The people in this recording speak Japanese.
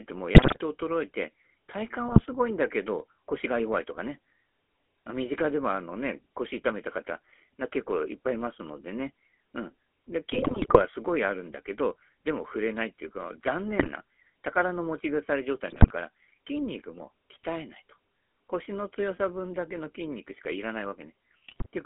てもやがて衰えて、体幹はすごいんだけど腰が弱いとかね。身近でもあのね、腰痛めた方、結構いっぱいいますのでね。うん。で、筋肉はすごいあるんだけど、でも触れないっていうか、残念な、宝の持ち腐れ状態になるから、筋肉も鍛えないと。腰の強さ分だけの筋肉しかいらないわけね。っていう